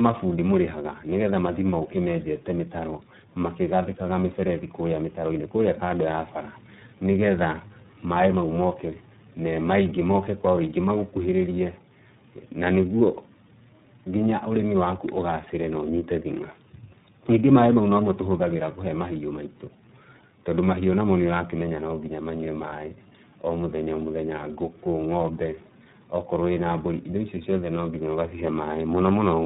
mabundi mũrĩhaga nĩgetha mathiĩ moke menjete mĩtaro makĩgathĩkaga mĩberethi kũrĩa mĩtaro-inĩ kũrĩa kando ya bara nĩgetha maĩ mau moke me maingĩ, moke me maingĩ nĩgetha magũkuhĩrĩrie na nĩguo nginya ũrĩmi waku ũgacĩre na ũnyite thĩ'nga. Ningĩ maĩ macio nomo tũhũthagĩra kũhe mahiũ maitũ, tondũ mahiũ namo nĩ ũrakĩmenya nonginya manyue maĩ o mũthenya o mũthenya, ngũkũ, ng'ombe okorwo wĩna mbũri, indo icio ciothe no nginya ũgacihe maĩ mũno mũno